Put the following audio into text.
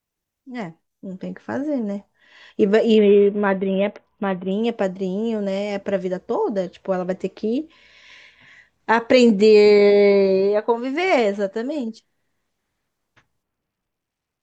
É, não tem o que fazer, né? E, va- e madrinha, madrinha, padrinho, né? É pra vida toda. Tipo, ela vai ter que aprender a conviver, exatamente.